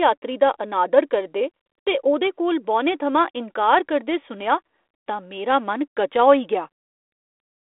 यात्री दा अनादर करदे ते ओह्दे कोल बौह्ने थमां इन्कार करदे सुनेआ तां मेरा मन कचा होई गेआ।